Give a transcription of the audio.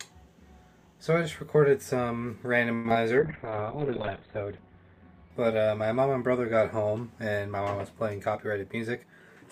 So I just recorded some randomizer, uh, only one episode. But uh, my mom and brother got home, and my mom was playing copyrighted music,